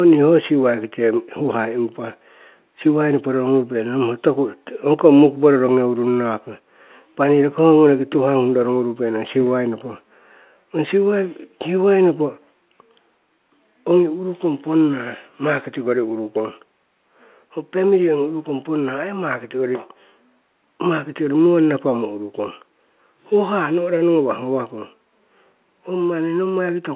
niho siuwai kite huhah impa siuwai nopo roronguru penong nohumo ongkoh mukopo rorongeu rungnago impa ni rokiho ngonoki tuhah ngung rorongurupenong siuwainopo. Ong siuwainopo ongi urukong market kori urukong, ho famili ponna ongi urukong ai ho market koriko moni napamo urukong.